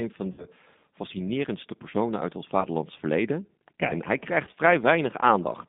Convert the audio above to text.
een van fascinerendste personen uit ons vaderlands verleden. En hij krijgt vrij weinig aandacht.